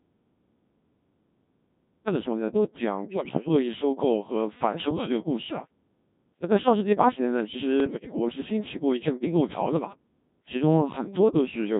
战的时候呢，都讲过这种恶意收购和反收购的这个故事啊。那在上世纪八十年代，其实美国是兴起过一阵并购潮的嘛，其中很多都是这个